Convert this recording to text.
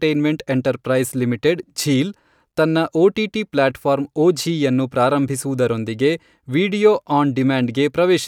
entertainment enterprise limited ZEEL, ತನ್ನ OTT platform OZee ಅನ್ನು ಪ್ರಾರಂಭಿಸುವುದರೊಂದಿಗೆ ವೀಡಿಯೊ ಆನ್ ಡಿಮ್ಯಾಂಡ್ಗೆ